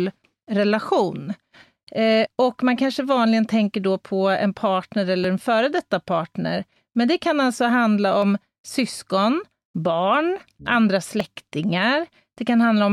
relation. Eh, och man kanske vanligen tänker då på en partner eller en före detta partner. Men det kan alltså handla om syskon, barn, andra släktingar. Det kan handla om